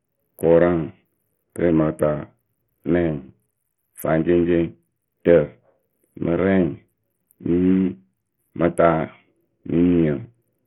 kʊraŋ, pǝrɩmata nɛŋ, faŋceŋceŋ, tǝ, mɨ rɛŋ, mɨ yi, mɨ ta, mɨ niǝ,